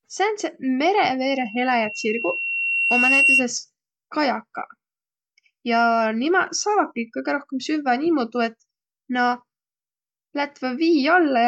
Sääntseq mere veereh eläjäq tsirguq ommaq näütüses kajakaq. Ja nimäq saavaki kõgõ rohkõmb süvväq niimuudu, et na lätväq vii alla